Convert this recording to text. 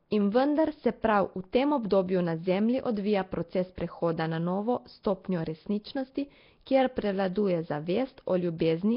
In vendar se prav v tem obdobju na Zemlji odvija proces prehoda na novo stopnjo resničnosti, kjer prevladuje zavest o ljubezni,